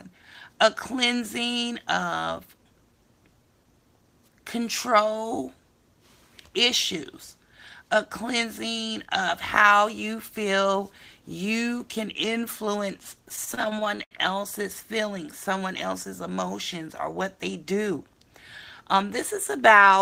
a cleansing of control issues, a cleansing of how you feel you can influence someone else's feelings, someone else's emotions, or what they do. Um, this is about